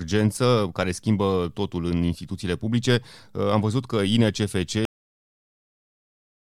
urgență, care schimbă totul în instituțiile publice, am văzut că INCFC, Formare